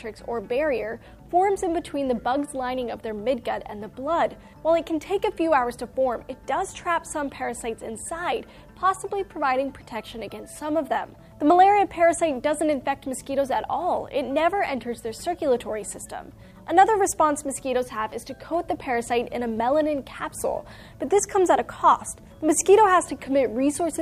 or barrier forms in between the bug's lining of their midgut and the blood. While it can take a few hours to form, it does trap some parasites inside, possibly providing protection against some of them. The malaria parasite doesn't infect mosquitoes at all. It never enters their circulatory system. Another response mosquitoes have is to coat the parasite in a melanin capsule, but this comes at a cost. The mosquito has to commit resources